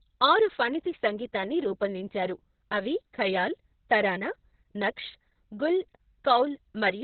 ఆరు ఫణితి సంగీతాన్ని రూపొందించారు, అవి ఖయాల్, తరానా, నఖ్ష్, గుల్, కౌల్ మరియు